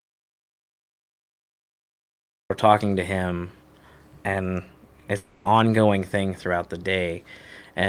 we're talking to him, and it's ongoing thing throughout the day.